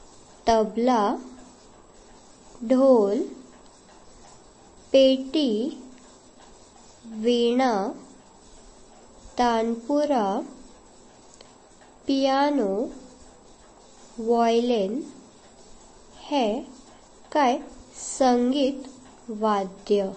तबला, ढोल, पेटी, veena, tanpura, piano, violin हे कइ संगीत वाद्य।